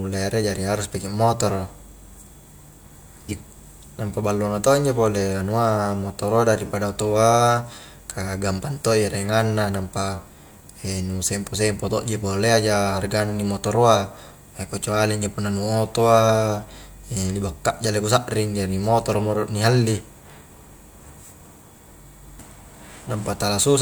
lere jari harus paki akmotoro nampa ballo na to' injo pole anua motoroa daripada otoa, ka gampang to' i erangang na nampa nu sempo-sempo tokji polea ja harga na inni motoroa kecuali injo punna nu otoa libak kajjala i ku sakring jari motoro mo rolo ni halli nampa tala susah